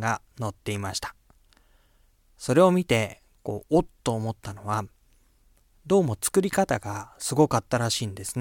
が載っていました。それを見て、こう、おっと思ったのは、どうも作り方がすごかったらしいんです